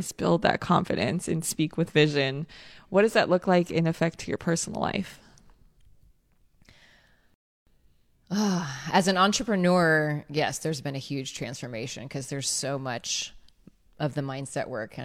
build that confidence and speak with vision. What does that look like in effect to your personal life? Ah, as an entrepreneur, yes, there's been a huge transformation because there's so much of the mindset work, and